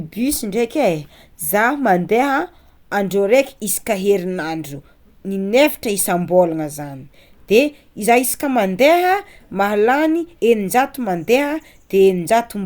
bus ndraiky zah mandeha andro araiky isaka herignandro in'efatra isam-bôlagna de izah isaka mandeha eninjato mandeha de enijato